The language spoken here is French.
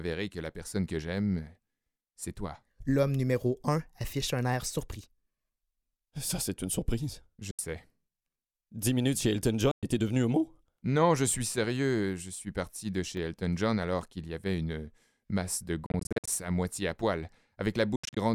s'avérer que la personne que j'aime, c'est toi. L'homme numéro un affiche un air surpris. Ça, c'est une surprise. Je sais. Dix minutes chez Elton John était devenu homo? Non, je suis sérieux. Je suis parti de chez Elton John alors qu'il y avait une masse de gonzesses à moitié à poil, avec la bouche grande